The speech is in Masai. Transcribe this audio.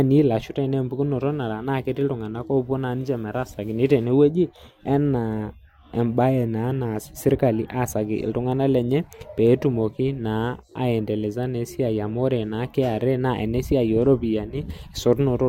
nil arashu tenaa empukunoto nara naa ketii iltunganak oopuo naa ninche metaasakini tenewoji enaa embaye naa naas serkali aasaki iltunganak lenye, peetumoki naa ai endeleza naa esiai amu wore naa kra naa enesiai ooropiyiani, esotunoto